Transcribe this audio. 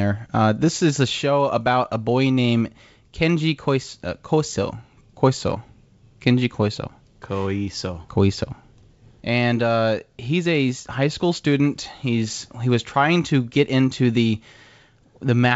there. Uh, this is a show about a boy named Kenji uh, Koiso. Koiso. Kenji Koiso. Koiso. Koiso. And uh, he's a high school student. He's he was trying to get into the the